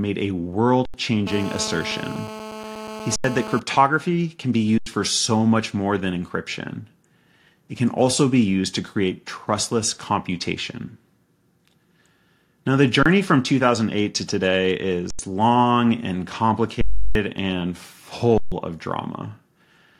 made a world changing assertion. He said that cryptography can be used for so much more than encryption. It can also be used to create trustless computation. Now, the journey from 2008 to today is long and complicated and full of drama.